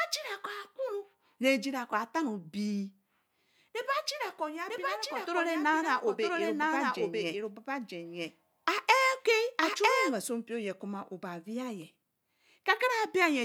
jira koo akun ru, re jira ko atan ri bii. re ba jira abina re ru koo toro re na ra ó bee á churu wenso mpio ye kóó ma ó bai awaiye ka ka ra báá koo ayen